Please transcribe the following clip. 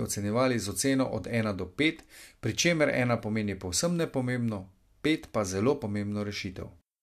ocenjevali z oceno od ena do pet, pri čemer ena pomeni povsem nepomembno, pet pa zelo pomembno rešitev.